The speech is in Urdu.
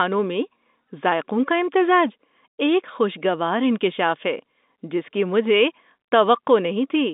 کھانوں میں ذائقوں کا امتزاج ایک خوشگوار انکشاف ہے جس کی مجھے توقع نہیں تھی۔